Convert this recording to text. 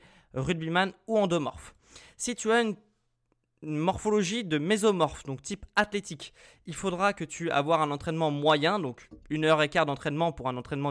rugbyman ou endomorphe. Si tu as une morphologie de mésomorphe, donc type athlétique. Il faudra que tu aies un entraînement moyen, donc une heure et quart d'entraînement pour un entraînement